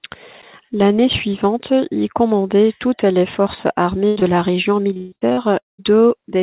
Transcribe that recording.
L'année suivante, il commandait toutes les forces armées de la région militaire d'Odessa.